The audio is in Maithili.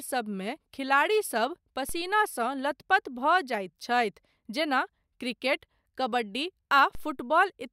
खेलसबमे खेलाड़ीसब पसीनासँ लथपथ भऽ जाइत छथि जेना, क्रिकेट, कबड्डी आ फुटबॉल